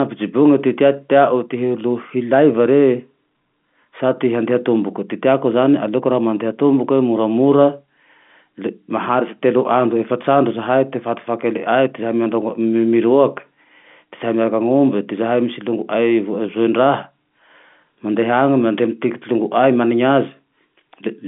laha ampijobony ty tea ty teao, ty ho hilay va re sa ty handeha tomboky. Ty teako zane aleoko raha mandeha tomboky moramora maharitsy telo andro efantr'andro zahy ty fahafahkely ay, zahay mirohaky, ty zahay miaraky amy omby, misy longoay voa-azoendraha, mandeha agne, mandeha mitety ty longoay manin'azy, le